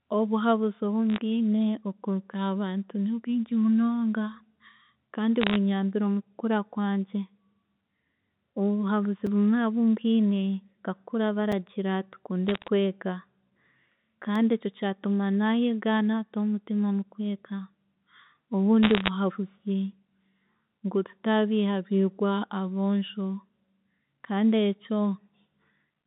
﻿Obuhabuzi obu mbwiine okuruga habantu nibwingi munonga, kandi bunyambire omukukura kwangye, obuhabuzi bumwe obu mbwiine nkakura baragira tukunde kwega kandi ekyo kyatuma nayega naata omutima ahakwega, obundi buhabuzi ngu tutaabihabiihwa aboojo kandi ekyo